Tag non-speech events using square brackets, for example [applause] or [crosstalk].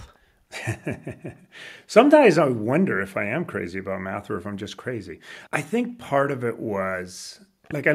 [laughs] Sometimes I wonder if I am crazy about math or if I'm just crazy. I think part of it was like I